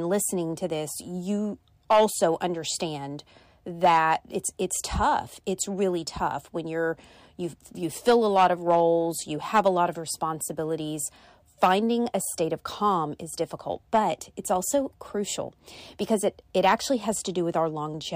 listening to this, you also understand that it's it's tough. It's really tough when you're you you fill a lot of roles, you have a lot of responsibilities, finding a state of calm is difficult, but it's also crucial because it, it actually has to do with our longevity.